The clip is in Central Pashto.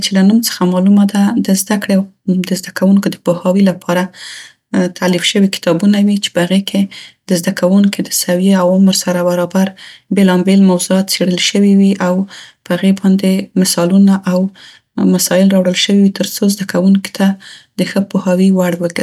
چې له نوم څخه معلومه ده د زده کړې او د زده کوونکو د پوهاوي لپاره تآلیف شوي کتابونه وي. چې په هغې کې د زده کوونکو د سویې او عمر سره برابر بیلابیل موضوعات څيړل شوي وي او په هغه باندې مثالونه او مسایل راوړل شوي وي تر څو زده کوونکو ته د ښه پوهاوي وړ